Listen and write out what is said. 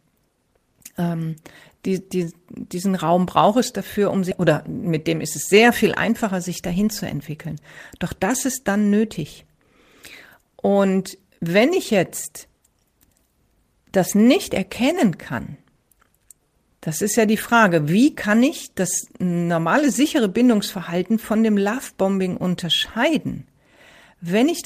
ähm, die, die, diesen Raum brauche ich dafür, um sich oder mit dem ist es sehr viel einfacher, sich dahin zu entwickeln. Doch das ist dann nötig. Und wenn ich jetzt das nicht erkennen kann, das ist ja die Frage, wie kann ich das normale sichere Bindungsverhalten von dem Lovebombing unterscheiden? Wenn ich